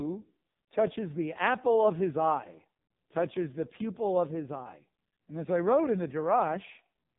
touches the apple of his eye, touches the pupil of his eye. And as I wrote in the Dirash